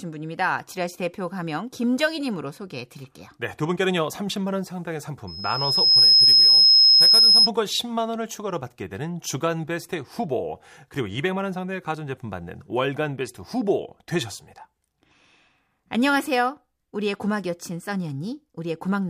분입니다. 지라시 대표 가명 김정희님으로 소개해 드릴게요. 네, 두 분께는요 30만 원 상당의 상품 나눠서 보내드리고요. 백화점 상품권 10만 원을 추가로 받게 되는 주간 베스트 후보 그리고 200만 원 상당의 가전제품 받는 월간 베스트 후보 되셨습니다. 안녕하세요. 우리의 고막 여친 써니 언니, 우리의 고막